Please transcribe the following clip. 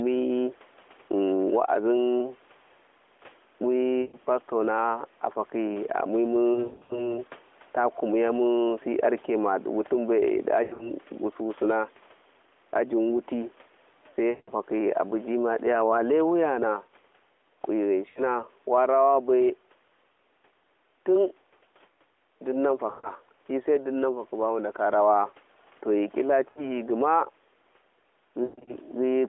u'mi wa'azin wi pastong a fakhi a u`mimu khin ta lounsiya mu C.R.K. ma fi wilthing be`e wusu wusurzg ajin wuti, sai dakhi a bujima a diya wa rawa be tun dinnan fakas hi sai dininan fakhi ba wa daga rawas, to ghi feiltha cii gma ghi ghu